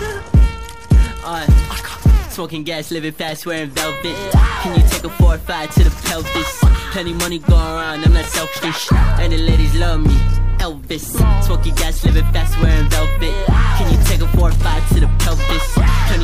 Alright, smoking gas, living fast, wearing velvet. Can you take a four or five to the pelvis? Plenty money go around, I'm not selfish. And the ladies love me. Elvis. Smoky gas, living fast, wearing velvet. Can you take a four or five to the pelvis? Plenty